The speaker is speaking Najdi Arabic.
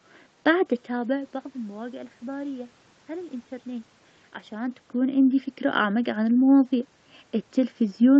بعد اتابع بعض المواقع الإخبارية, على الإنترنت, عشان تكون عندي فكرة أعمق عن المواضيع, التلفزيون